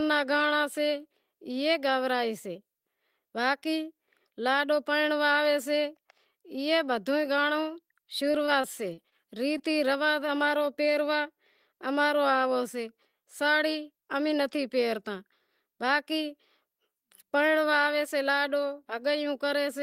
را بھی گاشاں باقی لاڈو پرنڑوا آئیسے ای بدہو ئی گانڑو شروعات سے ریتی راز پہروا اماں رو ایوو سے ساڑہی امیں نتھی پہرتا باقی پرنڑوا آوے سے لاڈو